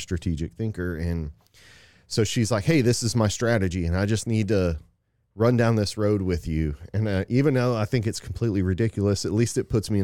strategic thinker. And so she's like, hey, this is my strategy, and I just need to run down this road with you. And uh, even though I think it's completely ridiculous, at least it puts me in